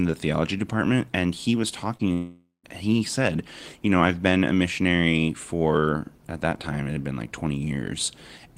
in the theology department and he was talking he said you know i've been a missionary for at that time it had been like 20 years